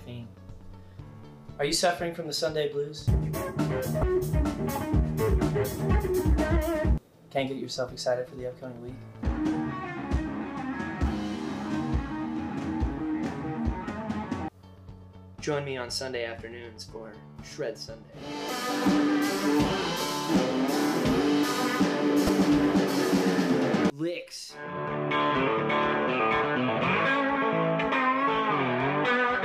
caffeine. Are you suffering from the Sunday blues? Can't get yourself excited for the upcoming week? Join me on Sunday afternoons for Shred Sunday. Licks.